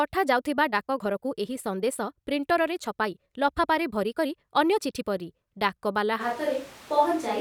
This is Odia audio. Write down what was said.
ପଠାଯାଉଥିବା ଡାକଘରକୁ ଏହି ସଂଦେଶ ପ୍ରିଣ୍ଟରରେ ଛପାଇ ଲଫାପାରେ ଭରିକରି ଅନ୍ୟ ଚିଠିପରି ଡାକବାଲା ହାତରେ ପହଞ୍ଚାଇ